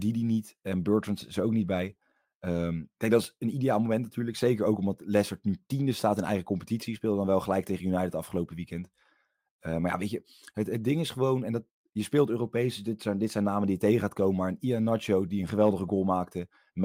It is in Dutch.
Didi niet. En Bertrand is er ook niet bij. Ehm, kijk, dat is een ideaal moment natuurlijk. Zeker ook omdat Lessert nu tiende staat in eigen competitie. Speelde dan wel gelijk tegen United afgelopen weekend. Eh, maar ja, weet je, het, het, ding is gewoon... En dat, je speelt Europees, dus dit zijn, dit zijn namen die je tegen gaat komen. Maar een Ian Nacho die een geweldige goal maakte.